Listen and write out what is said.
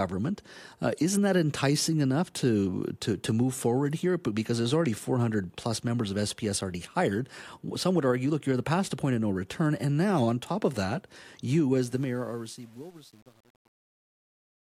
government. Uh, isn't that enticing enough to, to, to move forward here? But because there's already 400 plus members of SPS already hired, some would argue, look, you're the past appointed no return, and now on top of that, you as the mayor are receive will receive 150 million over five years